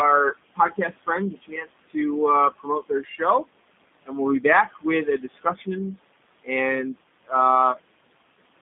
our podcast friends a chance to uh, promote their show. And we'll be back with a discussion and uh,